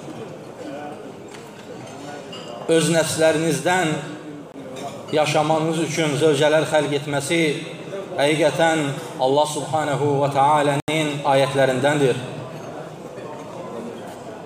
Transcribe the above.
Öz nəfslərinizdən yaşamanız üçün zövcələr xəlq etməsi həqiqətən Allah subhanahu və tealənin ayətlərindəndir.